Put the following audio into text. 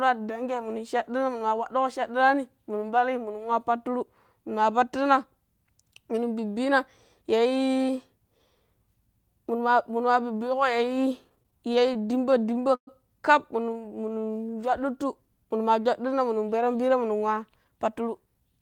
ya dangai munu shaddir na, munu ka kwadugo shaɗɗiraani minun npali minun wa patiru muni ma patrina minu bibbina yai minu maa bibbiƙo yai dimba̱-dimba̱ kaf minun shwaɗɗuttu minun maa shwaɗɗirna minun npero̱n piira minun nwa patturu.